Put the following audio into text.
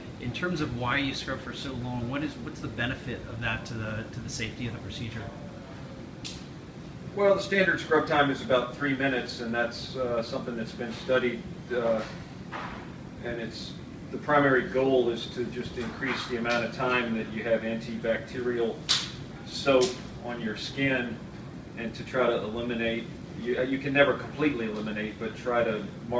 in terms of why you scrub for so long, what is what's the benefit of that to the to the safety of the procedure? Well, the standard scrub time is about three minutes, and that's uh, something that's been studied. Uh, and it's the primary goal is to just increase the amount of time that you have antibacterial soap on your skin and to try to eliminate, you, uh, you can never completely eliminate, but try to